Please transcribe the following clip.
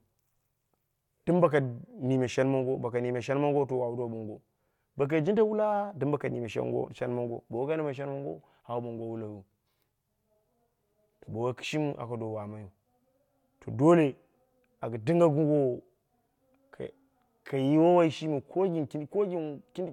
dɨm boko niimi shenmongo boko nɨime shenmongo to au do ɓoongo. Bo kai jinda wula ɗɨm boko niime shen mongo bo wokai niima shen mongou au ɓoowo tamno wulaiyu, bo woi kɨshimi aka do waamaiyu, to dole aka dinge bogongowo kai ye woiyi shimi ko gin kindi